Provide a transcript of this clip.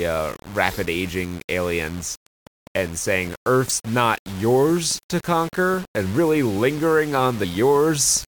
uh, rapid aging aliens and saying Earth's not yours to conquer, and really lingering on the yours